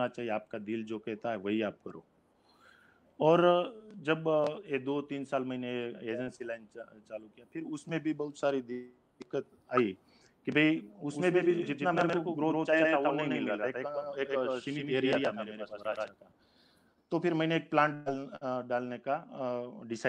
चाहिए आपका दिल जो कहता है वही आप करो और जब ये दो तीन साल मैंने एजेंसी लाइन चालू किया फिर उसमें भी बहुत सारी दिक्कत आई कि भाई उसमें भी जितना मेरे को ग्रोथ चाहिए था वो नहीं मिल रहा था एक एक सीमित एरिया था मेरे पास वराछा का तो फिर मैंने एक प्लांट डाल, डालने का डिसाइड